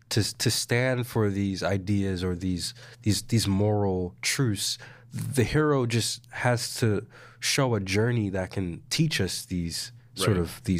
to to stand for these ideas or these these these moral truths. The hero just has to show a journey that can teach us these right. sort of these